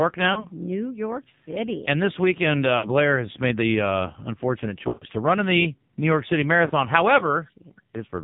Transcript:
York now? New York City. And this weekend, uh, Blair has made the uh, unfortunate choice to run in the New York City Marathon. However, it is for a